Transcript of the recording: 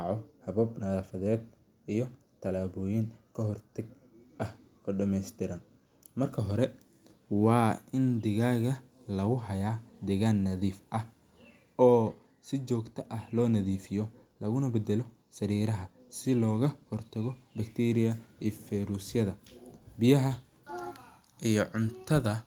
raco habab iyo tilaboyin ka hortag ah, marka hore waa in lagu hayo digag meel sax ah, si loga hortaga bacteriyada iyo verusyaada iyo cuntaada